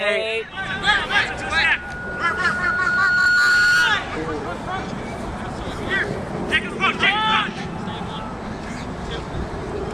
Nate.